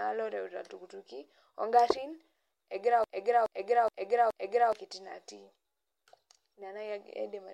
loreuta iltukutuki, ogarrin, egira kiti natii. Ina nai aidim